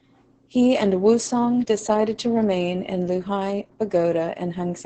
He and Wu Song decide to remain in Liuhe Pagoda in Hangzhou.